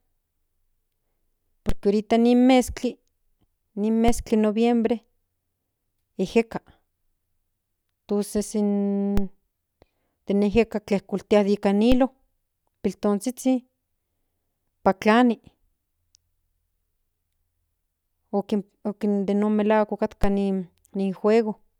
por que ahprita nin mezkli noviembre ejekal tonces in den ejekatl tlakoltiaya nika in hiño pipiltozhizhi paklami okin de non melahuak otkatka ni juego